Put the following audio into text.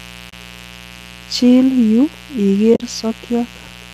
Chil yu iker sokiot.